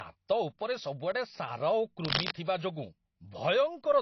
ଛାତ ଉପରେ ସବୁଆଡ଼େ ସାର ଓ କୃମି ଥିବା ଯୋଗୁଁ ଭୟଙ୍କର